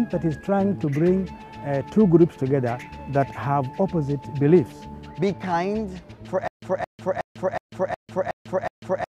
that is trying to bring uh, two groups together that have opposite beliefs. Be kind, for all